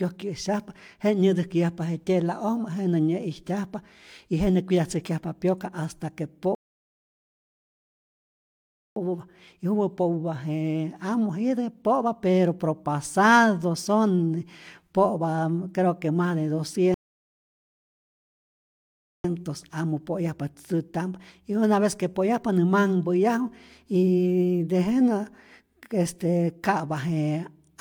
kyoj kä'syajpa, jenä nyätäjkäyajpa je tyela'ojmä jenä nyä'ijtyajpa y jenä' cuidatzäjkyajpa pyoka hasta que po'päpa y juwä po'pä'pa je amu, jete po'pa pero propasado sonnne, po'pa creo que mas de doscientos amu' po'yajpa tä'ta'mpä y una vez que po'yajpa nä manhpä'yaju, yyy tejenä este ka'pa je